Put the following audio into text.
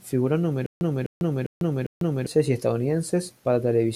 figuró en numerosos canadienses y estadounidenses para televisión.